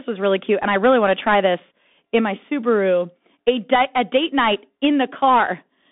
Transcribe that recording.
was really cute, and I really want to try this in my Subaru a, di- a date night in the car,